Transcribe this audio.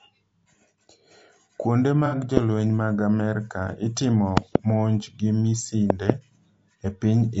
Kuonde mag jolweny mag Amerka itimo monj gi misinde e piny